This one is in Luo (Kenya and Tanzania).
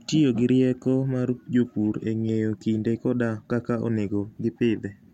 tiyo gi rieko mar jopur e ng'eyo kinde koda kaka onego gipidhe.